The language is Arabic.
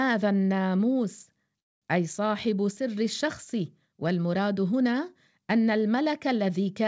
هذا الناموس اي صاحب سر الشخص والمراد هنا ان الملك الذي كان